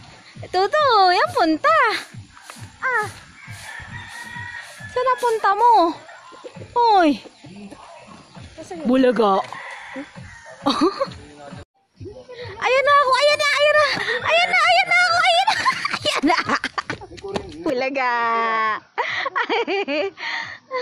Tutoy, ang punta. Ah. Saan punta mo? Oy. Bulaga. Ayun na. Pulaga.